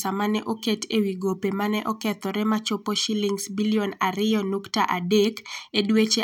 ma ne oket e wi gope ma ne okethore ma ochopo Sh2.3 billion e dweche